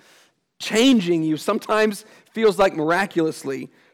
changing you, sometimes feels like miraculously,